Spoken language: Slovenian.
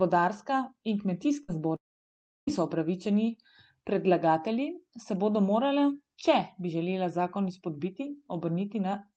gospodarska in kmetijska zbornica, niso upravičeni predlagatelji, se bodo morala, če bi želela zakon izpodbiti, obrniti na